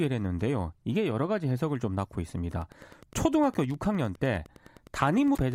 했는데요. 이게 여러 가지 해석을 좀 낳고 있습니다. 초등학교 6학년 때 담임으로